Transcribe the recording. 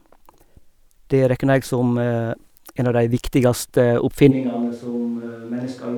Det regner jeg som en av de viktigste oppfinnelsene som mennesket har